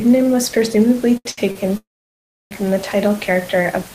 pseudonym was presumably taken from the title character of